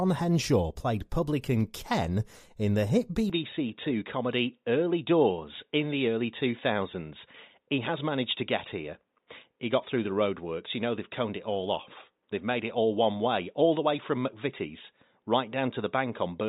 Henshaw played publican Ken in the hit BBC Two comedy Early Doors in the early 2000s. He has managed to get here. He got through the roadworks. You know, they've coned it all off. They've made it all one way, all the way from McVitie's right down to the bank on